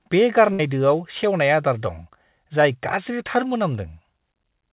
बे गारनाय दोआव सेवनाय आदार दं, जाय गाज्रिथार मोनामदों।